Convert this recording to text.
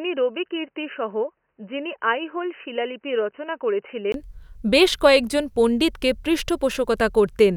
রবিকীর্ত্তি সহ, যিনি আইহোল শিলালিপি রচনা করেছিলেন, বেশ কয়েকজন পণ্ডিতকে পৃষ্ঠপোষকতা করতেন।